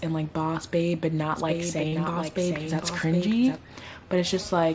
and like boss babe, but not like saying boss babe because that's cringy. But it's just like